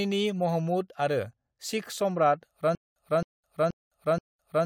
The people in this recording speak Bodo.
महमूद आरो सिख सम्राट